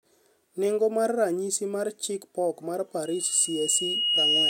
Nengo mar ranyisi mar chich pok mar Paris CAC-40